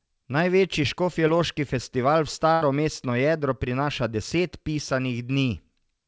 Največji škofjeloški festival v staro mestno jedro prinaša deset pisanih dni.